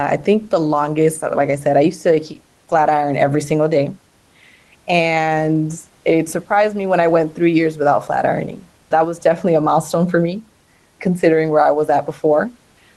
I think the longest, like I said, I used to heat flat iron every single day. And it surprised me when I went three years without flat ironing. That was definitely a milestone for me, considering where I was at before.